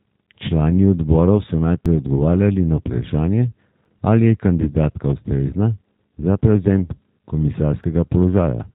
Člani odborov so najprej odgovarjali na vprašanje, ali je kandidatka ustrezna za prevzem komisarskega položaja.